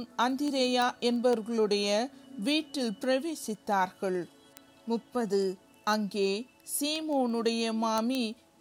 அந்திரேயா என்பவர்களுடைய வீட்டில் பிரவேசித்தார்கள் முப்பது அங்கே சீமோனுடைய மாமி